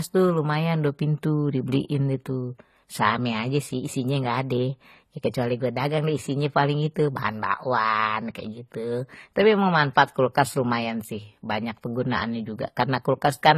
tuh lumayan dua pintu, same aje sih isinye ga ade, kecuali gw dagang deh isinye paling itu bahan bakwan kayak gitu, tapi emang manfaat kuklas lumayan sih, banyak kegunaannye juga karena kulkas kan